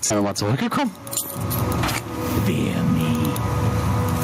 Ist er nochmal zurückgekommen? Wer